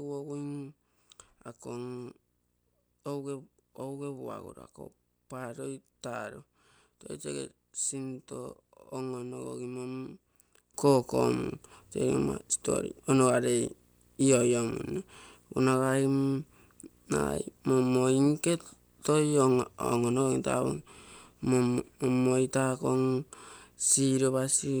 on-ogui ako ouge puaguro, ako puroi taaro, toi tege sinto on-onogogimo mm kokomun tee ligomma stori onogarei iniomuine. Egu nagai mommoi nke toi ononogogim toi apogim mommoi taako siroposi